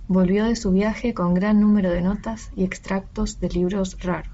Volvió de su viaje con gran número de notas y extractos de libros raros.